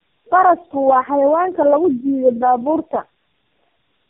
Farasku waa xayawaanka lagu jiido baabuurta.